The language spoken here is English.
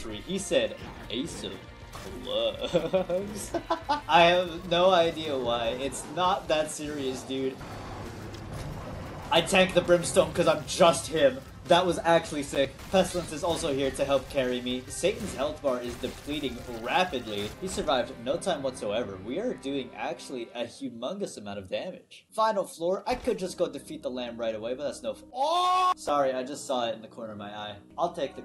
He said, Ace of Clubs. I have no idea why. It's not that serious, dude. I tank the Brimstone because I'm just him. That was actually sick. Pestilence is also here to help carry me. Satan's health bar is depleting rapidly. He survived no time whatsoever. We are doing actually a humongous amount of damage. Final floor. I could just go defeat the lamb right away, but that's no Oh! Sorry, I just saw it in the corner of my eye. I'll take the